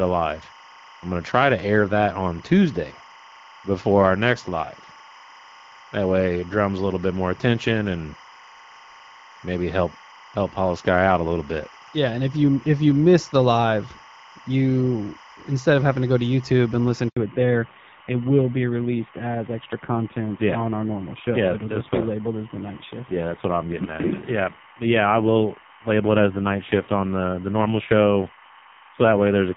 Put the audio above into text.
a live, I'm gonna try to air that on Tuesday before our next live. That way, it drums a little bit more attention and maybe help help Paul's guy out a little bit. Yeah, and if you if you miss the live, you instead of having to go to YouTube and listen to it there, it will be released as extra content yeah. on our normal show. Yeah, It'll just be what, labeled as the night shift. Yeah, that's what I'm getting at. yeah. But yeah, I will label it as the night shift on the, the normal show. So that way there's a